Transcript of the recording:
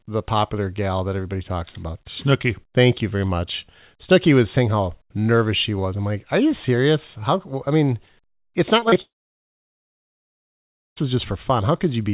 the popular gal that everybody talks about? Snooki. Thank you very much. Snooki was saying how nervous she was. I'm like, are you serious? How? I mean, it's not like is just for fun. How could you be